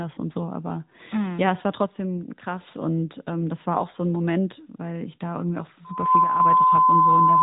anders und so, aber mhm. ja, es war trotzdem krass und ähm, das war auch so ein Moment, weil ich da irgendwie auch so super viel gearbeitet habe und so in der